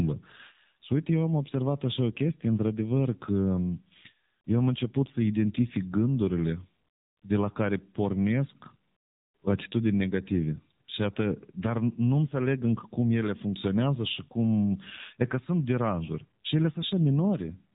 Și uite, eu am observat așa o chestie, într-adevăr, că um, eu am început să identific gândurile de la care pornesc atitudini negative și atât, dar nu înțeleg încă cum ele funcționează și cum... E că sunt deranjuri. Și ele sunt așa minore,